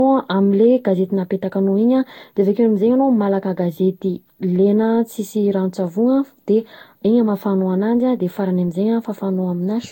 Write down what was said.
amle gazety napetakanao iny an, de avekeo am'zegny anao malaka gazety lena tsisy ranon-tsavony an de iny hamafanao ananjy an de farany am'zegny an fafanao aminà